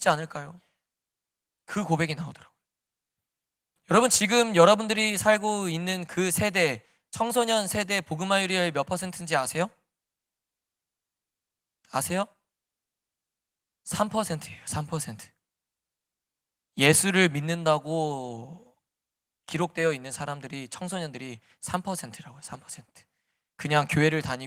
않을까요? 그 고백이 나오더라고요. 여러분, 지금 여러분들이 살고 있는 그 세대, 청소년 세대 보그마율이 몇 퍼센트인지 아세요? 아세요? 3%예요. 3%. 예수를 믿는다고 기록되어 있는 사람들이 청소년들이 3%라고요. 3%. 그냥 교회를 다니고